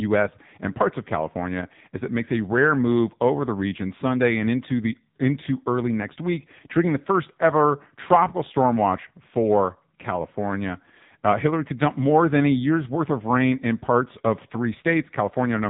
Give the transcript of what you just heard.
U.S. and parts of California as it makes a rare move over the region Sunday and into the into early next week, triggering the first ever tropical storm watch for California. Uh, Hilary could dump more than a year's worth of rain in parts of three states California,